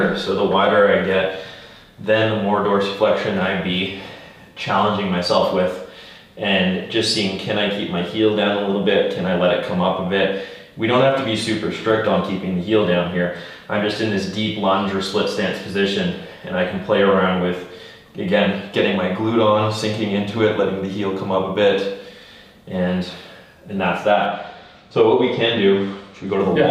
So the wider I get, then the more dorsiflexion I'd be challenging myself with and just seeing, can I keep my heel down a little bit? Can I let it come up a bit? We don't have to be super strict on keeping the heel down here. I'm just in this deep lunge or split stance position and I can play around with, again, getting my glute on, sinking into it, letting the heel come up a bit, and, and that's that. So what we can do should we go to the yeah.